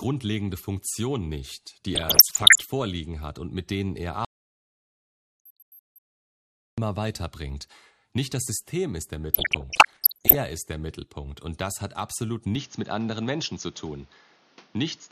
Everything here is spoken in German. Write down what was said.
grundlegende Funktion nicht, die er als Fakt vorliegen hat und mit denen er immer weiterbringt. Nicht das System ist der Mittelpunkt, er ist der Mittelpunkt und das hat absolut nichts mit anderen Menschen zu tun. Nichts